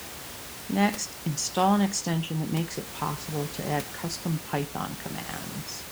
Next, install an extension that makes it possible to add custom Python commands.